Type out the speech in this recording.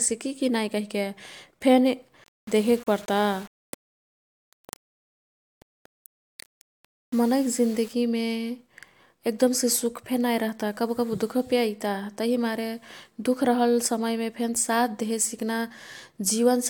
सिकीकी नाई कहिके फेन देखेक पर्ता। मनैक् जिन्दगीमे एकदमसे सुखफे नाई रह्ता। कबुकबू दुखफे अईता तभिमारे दुख रहल समयमे फेन साथ देहे सिक्ना जीवनसाथी